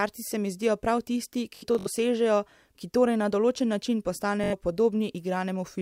se mi zdijo prav tisti, ki to dosežejo, ki torej na določen način postanejo podobni igranemu